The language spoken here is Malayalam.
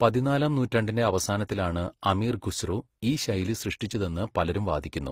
പതിനാലാം നൂറ്റാണ്ടിൻ്റെ അവസാനത്തിലാണ് അമീർ ഖുസ്രു ഈ ശൈലി സൃഷ്ടിച്ചതെന്ന് പലരും വാദിക്കുന്നു.